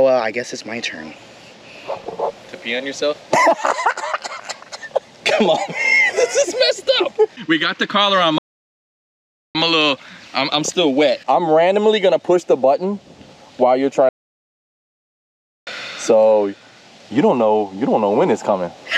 uh, I guess it's my turn pee on yourself? Come on. this is messed up. We got the collar on I'm a little, I'm, I'm still wet. I'm randomly gonna push the button while you're trying So you don't know, you don't know when it's coming.